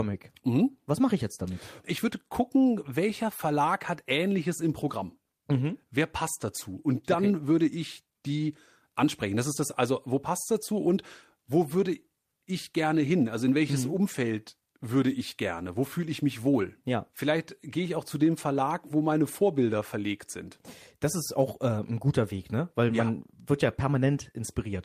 Comic, mhm. was mache ich jetzt damit? Ich würde gucken, welcher Verlag hat Ähnliches im Programm. Mhm. Wer passt dazu? Und dann okay. würde ich die ansprechen. Das ist das, also wo passt dazu und wo würde ich gerne hin? Also in welches mhm. Umfeld würde ich gerne? Wo fühle ich mich wohl? Ja. Vielleicht gehe ich auch zu dem Verlag, wo meine Vorbilder verlegt sind. Das ist auch äh, ein guter Weg, ne? Weil ja. man wird ja permanent inspiriert.